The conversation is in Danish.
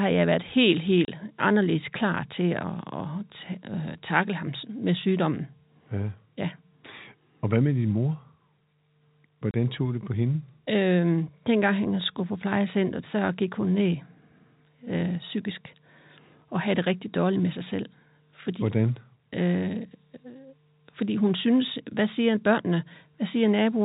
har jeg været helt, helt anderledes klar til at, at, takle øh, ham med sygdommen. Ja. ja. Og hvad med din mor? Hvordan tog det på hende? Øhm, dengang hun skulle på plejecentret, så gik hun ned øh, psykisk og havde det rigtig dårligt med sig selv. Fordi, Hvordan? Øh, fordi hun synes, hvad siger børnene, hvad siger naboerne,